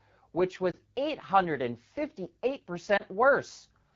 which was 858% worse.